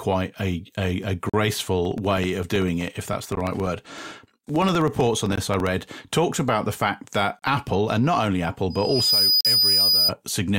quite a, a, a graceful way of doing it, if that's the right word one of the reports on this I read talked about the fact that Apple, and not only Apple, but also every other